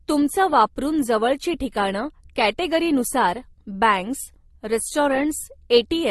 तुमचं वापरून जवळची ठिकाणं कॅटेगरीनुसार बँक्स रेस्टॉरन्ट्स एटीएम्स